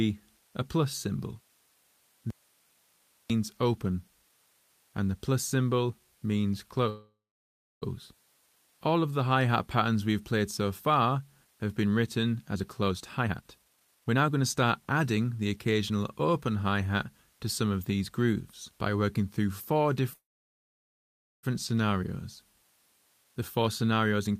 a plus symbol. The means open, and the plus symbol means close. All of the hi-hat patterns we've played so far have been written as a closed hi-hat. We're now going to start adding the occasional open hi-hat to some of these grooves by working through four different scenarios. The four scenarios in